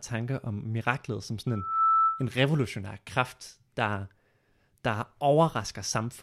tanke om miraklet som sådan en, en revolutionær kraft, der der overrasker samfundet